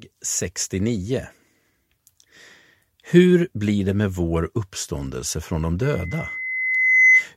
69. Hur blir det med vår uppståndelse från de döda?